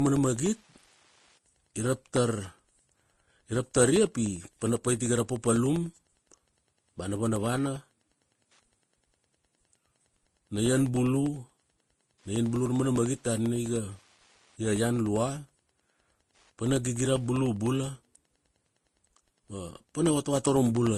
mana magit i rap tar, i rap taria pi pana pait iga ra papalum, ba na vanavana, na ian bulu, na ian bulu ra mana magit dar na iga iaian lau, pa na gigira bula bula ma pa na vatorom bulu.